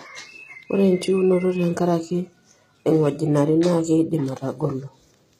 ore enchiunoto tenkaraki aingojinari na keidim atagolo.